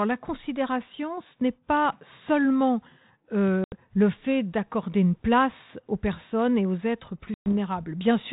la considération, ce n'est pas seulement euh, le fait d'accorder une place aux personnes et aux êtres plus vulnérables. Bien sûr,